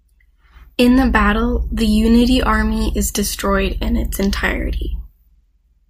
In the battle, the Unity Army is destroyed in its entirety.